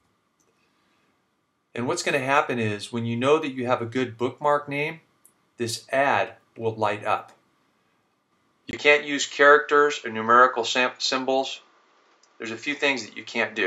And what's going to happen is when you know that you have a good bookmark name, this "Add" will light up. You can't use characters or numerical symbols. There's a few things that you can't do.